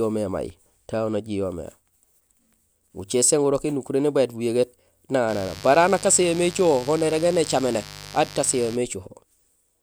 may, tahu najihol mé, gucé sin nak gurok énukuréén ébajut buyégéét nangám nangám, baré hanja aséén yo mé écoho ho nérégé nécaméné han diit asin yo mé écoho.